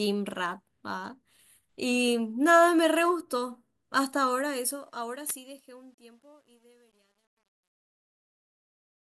gym rat, ¿va? Y nada, me re gustó. Hasta ahora eso, ahora sí dejé un tiempo y debería de volver ya, urgente.